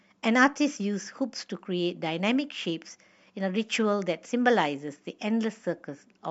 an artiste use hoops to create dynamic shapes in a ritual that symbolises the endless circles